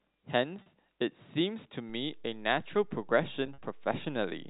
hence it seems to me a natural progression professionally